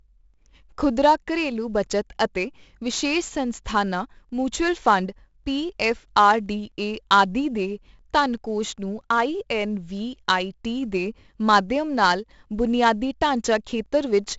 ਖੁਦਰਾ ਘਰੇਲੂ ਬਚਤ ਅਤੇ ਵਿਸ਼ੇਸ਼ ਸੰਸਥਾਨਾਂ ਮਿਊਚੱਲ ਫੰਡ, ਪੀਐੱਫਆਰਡੀਏ ਆਦਿ ਦੇ ਧਨ ਕੋਸ਼ ਨੂੰ ਆਈਐੱਨਵੀਆਈਟੀ ਦੇ ਮਾਧਿਅਮ ਨਾਲ ਬੁਨਿਆਦੀ ਢਾਂਚਾ ਖੇਤਰ ਵਿੱਚ